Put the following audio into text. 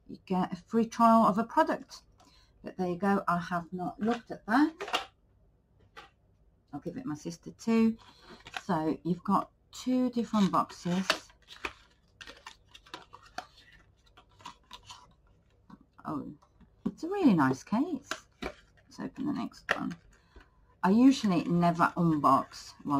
you get a free trial of a product. But there you go, I have not looked at that. I'll give it my sister too. So you've got two different boxes. Oh, it's a really nice case open the next one. I usually never unbox while